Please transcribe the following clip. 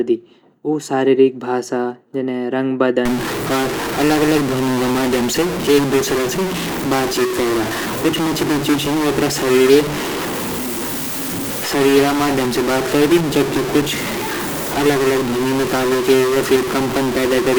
करदी उ शारीरिक भाषा जने रंग बदन और अलग अलग ध्वनियों क माध्यम से एक दूसरा से बातचीत करदा कुछ मछली जू छीन ऊ अपरा शरीरे शरीरा माध्यम से बात करदी जबकि कुछ अलग अलग ध्वनि निकाली के या फिर कंपन पेदा